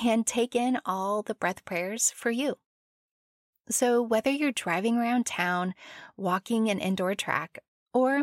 and take in all the breath prayers for you. So, whether you're driving around town, walking an indoor track, or